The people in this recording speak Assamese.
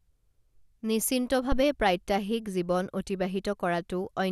নিশ্চিন্তভাৱে প্ৰাত্যাহিক জীৱন অতিবাহিত কৰাটোও